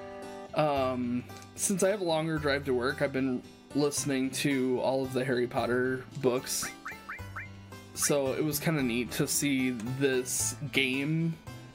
Um, since I have a longer drive to work, I've been listening to all of the Harry Potter books. So it was kind of neat to see this game